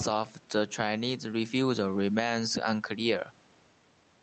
of the Chinese refusal remains unclear.